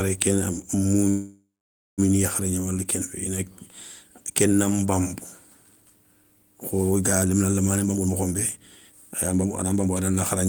yakhare ké ni moumini yakharé gna, wala kéna féyé gna, ke na nbambou. Kho iga léminé lamané nbanbounou mokhon bé. Ana mbambu adana khara